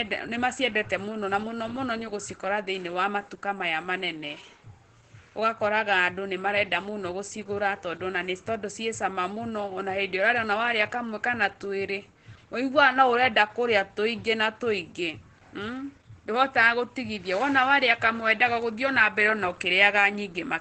nĩ maciendete mũno na mũno mũno nĩ ũgũcikora thĩiniĩ wa matuka maya manene. Ũgakoraga andũ nĩ marenda mũno gũcigũra tondũ ciĩ cama mũno na hĩndĩ ũrarĩa ona warĩa kamwe kana twĩrĩ ũiguaga no urenda kũrĩa tũingĩ na tũingĩ, ndũhotaga gũtigithia, wona warĩa kamwe wendaga gũthiĩ ona mbere ũkĩrĩaga nyingĩ